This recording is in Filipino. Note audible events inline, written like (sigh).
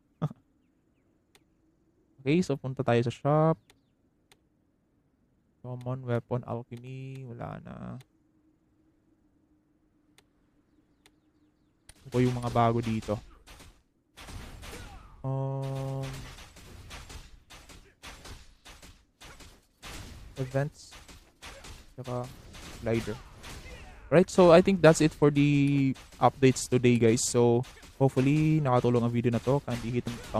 (laughs) okay, so punta tayo sa shop. Common weapon alchemy, wala na. Ito yung mga bago dito. Um, events Tsaka glider. Right, so I think that's it for the updates today guys. So hopefully nakatulong ang video na to. Kindly hit the